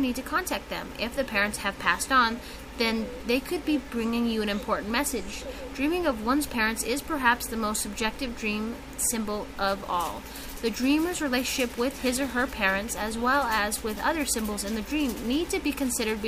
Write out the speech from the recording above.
need to contact them. If the parents have passed on, then they could be bringing you an important message. Dreaming of one's parents is perhaps the most subjective dream symbol of all. The dreamer's relationship with his or her parents, as well as with other symbols in the dream, need to be considered